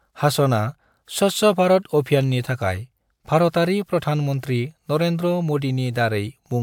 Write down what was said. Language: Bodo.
हासनआ स्वच्छ भारत अभियाननि थाखाय भारतारि प्रधान मंत्री नरेंद्र मोदीनि दारै मुं